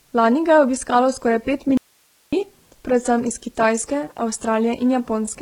Lani ga je obiskalo skoraj pet predvsem iz Kitajske, Avstralije in Japonske.